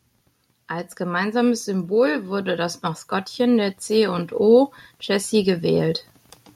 Als gemeinsames Symbol wurde das Maskottchen der C&O Chessie gewählt.